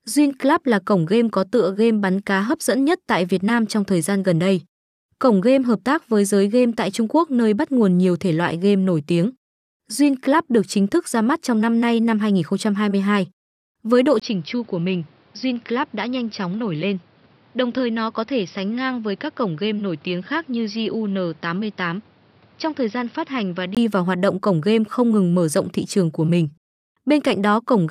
Zin Club là cổng game có tựa game bắn cá hấp dẫn nhất tại Việt Nam trong thời gian gần đây. Cổng game hợp tác với giới game tại Trung Quốc nơi bắt nguồn nhiều thể loại game nổi tiếng. Zin Club được chính thức ra mắt trong năm nay năm 2022. Với độ chỉnh chu của mình, Zin Club đã nhanh chóng nổi lên. Đồng thời nó có thể sánh ngang với các cổng game nổi tiếng khác như GUN88. Trong thời gian phát hành và đi vào hoạt động cổng game không ngừng mở rộng thị trường của mình. Bên cạnh đó, cổng